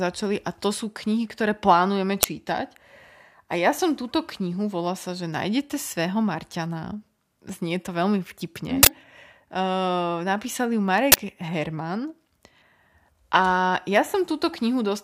začali a to sú knihy, ktoré plánujeme čítať. A ja som túto knihu, volá sa, že nájdete svého Marťana. Znie to veľmi vtipne. Mm-hmm. Uh, napísal ju Marek Herman a ja som túto knihu